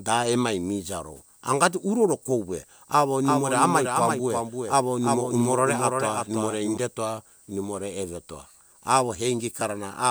da emai mijaro, angato uroro kouve awor nimore amai pambue awo nimo umorore atoa, nimo re indetoa, nimore evetoaa awo hei ingikarana